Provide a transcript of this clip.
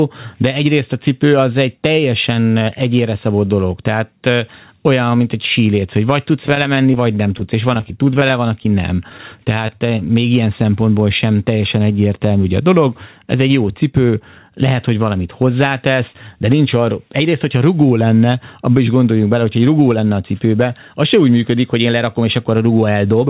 de egyrészt a cipő az egy teljesen egyére szabott dolog, tehát olyan, mint egy síléc, hogy vagy tudsz vele menni, vagy nem tudsz, és van, aki tud vele, van, aki nem. Tehát eh, még ilyen szempontból sem teljesen egyértelmű ugye a dolog. Ez egy jó cipő, lehet, hogy valamit hozzátesz, de nincs arról. Egyrészt, hogyha rugó lenne, abban is gondoljunk bele, hogy egy rugó lenne a cipőbe, az se úgy működik, hogy én lerakom, és akkor a rugó eldob,